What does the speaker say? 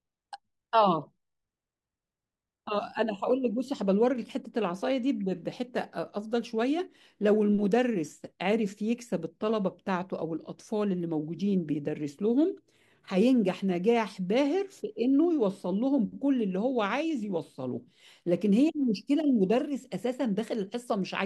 اه اه انا هقول لك بصي هبقى اوريك حته العصايه دي ب- بحته آه، افضل شويه لو المدرس عرف يكسب الطلبه بتاعته او الاطفال اللي موجودين بيدرس لهم هينجح نجاح باهر في انه يوصل لهم كل اللي هو عايز يوصله لكن هي المشكله المدرس اساسا داخل الحصه مش